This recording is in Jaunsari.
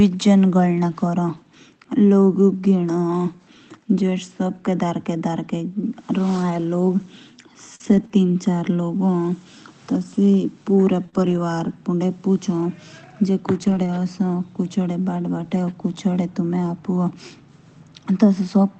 जांगन्ना करो से लोगु गिदो की काति काति ए। से अंधेरे में डूब जाओ। से तीन चार आदमी ए। तो से शुद्ध परिवार पुंदे पूछो कुछदे ए।